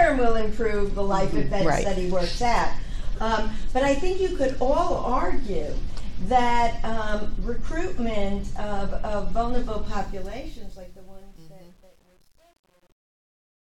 turn will improve the life event mm-hmm. that Right. study works at, Um, but I think you could all argue that um, recruitment of, of vulnerable populations, like the ones that, mm-hmm. that you're studying, is